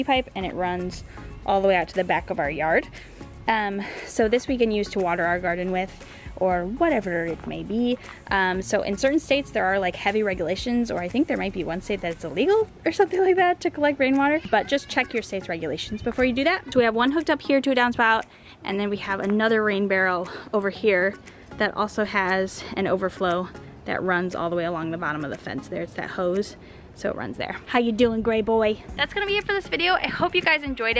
pipe and it runs all the way out to the back of our yard. Um, so this we can use to water our garden with or whatever it may be. Um, so in certain states there are like heavy regulations or I think there might be one state that's illegal or something like that to collect rainwater. But just check your state's regulations before you do that. So we have one hooked up here to a downspout and then we have another rain barrel over here that also has an overflow that runs all the way along the bottom of the fence there. It's that hose so it runs there. How you doing, gray boy? That's gonna be it for this video. I hope you guys enjoyed